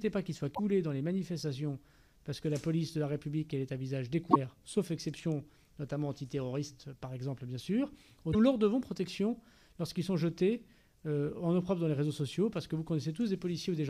pas qu'ils soient cagoulés dans les manifestations, parce que la police de la République, elle est à visage découvert, sauf exception, notamment antiterroriste, par exemple, bien sûr, autant nous leur devons protection lorsqu'ils sont jetés euh, en en propre dans les réseaux sociaux, parce que vous connaissez tous des policiers ou des